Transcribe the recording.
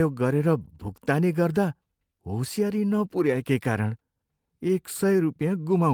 गरेर भुक्तानी गर्दा होसियारी नपुऱ्याएकै कारण एक सय रुपियाँ